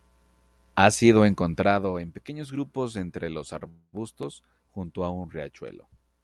Ha sido encontrado en pequeños grupos entre los arbustos junto a un riachuelo.